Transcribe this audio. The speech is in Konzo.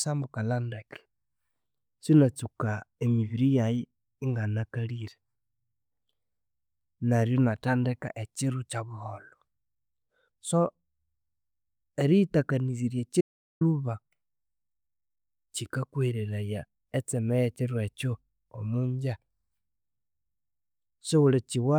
inasambukalha ndeke inatsuka emibiri yaye inganakalire. Neryo ingathandika ekiro kyabuholho so eriyithakanizirya kyiro kyalhuba kyikakuhereraya etseme yekyiro ekyo omugya siwulhikyiwamu